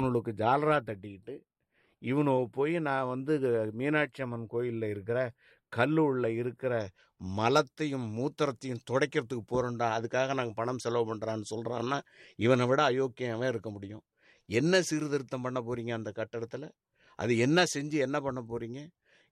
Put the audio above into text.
அவனுக்கு ஜாலராக தட்டிக்கிட்டு இவனு போய் நான் வந்து மீனாட்சி அம்மன் கோயிலில் இருக்கிற கல்லூரில் இருக்கிற மலத்தையும் மூத்திரத்தையும் துடைக்கிறதுக்கு போகிறோண்டா அதுக்காக நாங்கள் பணம் செலவு பண்ணுறான்னு சொல்கிறான்னா இவனை விட அயோக்கியமாக இருக்க முடியும் என்ன சீர்திருத்தம் பண்ண போகிறீங்க அந்த கட்டடத்தில் அது என்ன செஞ்சு என்ன பண்ண போகிறீங்க